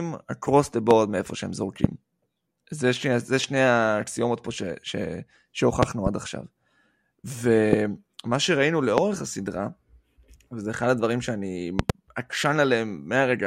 across the board מאיפה שהם זורקים. זה שני, זה שני האקסיומות פה ש, ש, שהוכחנו עד עכשיו. ומה שראינו לאורך הסדרה, וזה אחד הדברים שאני עקשן עליהם מהרגע